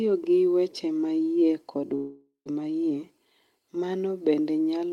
gi weche ma iye kod maiye, mano bende nyalo